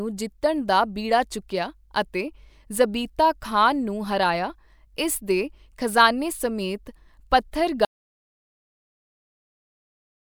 ਨੂੰ ਜਿੱਤਣ ਦਾ ਬੀੜਾ ਚੁੱਕੀਆ ਅਤੇ ਜ਼ਬੀਤਾ ਖਾਨ ਨੂੰ ਹਰਾਇਆ, ਇਸ ਦੇ ਖਜ਼ਾਨੇ ਸਮੇਤ ਪੱਥਰਗੜ੍ਹ